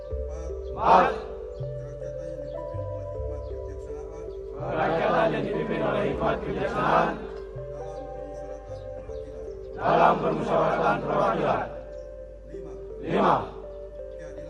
Empat. Kerakyatan yang dipimpin oleh hikmat kebijaksanaan dalam permusyawaratan perwakilan. Lima.